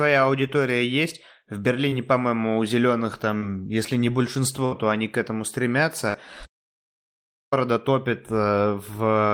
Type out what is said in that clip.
своя аудитория есть. В Берлине, по-моему, у зеленых там, если не большинство, то они к этому стремятся. полгорода топит э, в